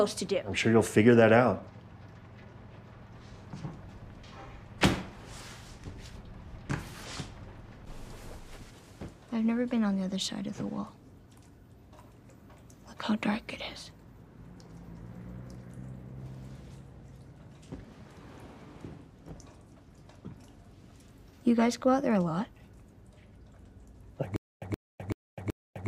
to do? I'm sure you'll figure that out. I've never been on the other side of the wall how dark it is. You guys go out there a lot? I